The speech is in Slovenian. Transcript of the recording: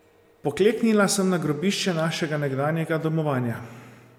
Pokleknila sem na grobišče našega nekdanjega domovanja.